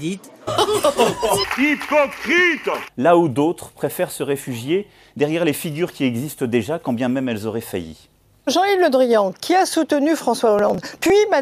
hypocrite Là où d'autres préfèrent se réfugier derrière les figures qui existent déjà, quand bien même elles auraient failli. Jean-Yves Le Drian, qui a soutenu François Hollande, puis